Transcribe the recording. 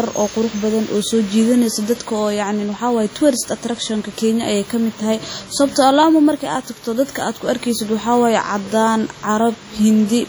yar qurux badhan, oo sojidaneyso dadka yaacn tourist attraction-ka Kenya ay kamid tahay, sababto ah Lamu marki ad tagto dadki ad kuarkeysid waxaa waye cadan, carab, hindi